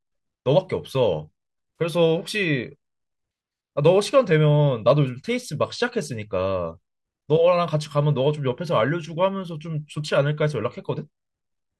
너밖에 없어. 그래서 혹시, 아, 너 시간 되면, 나도 요즘 테니스 막 시작했으니까, 너랑 같이 가면 너가 좀 옆에서 알려주고 하면서 좀 좋지 않을까 해서 연락했거든?